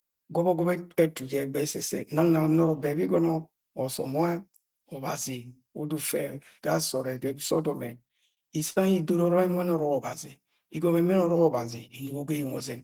Gọbọgọbọ ẹtu jẹ gbai ẹsusẹ. Nang na nọrọ bẹ bẹ igọnọ ọsọm wẹ Ọbazi ufẹ ga sood ẹ ga uso ọdọm ẹ Isang idoro ẹmẹn ọrọk Ọbazi, igob ẹmẹn ọrọk Ọbazi inugo ga eyeng ozeng.